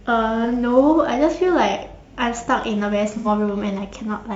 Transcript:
uh no I just feel like I'm stuck in a very small room and I cannot like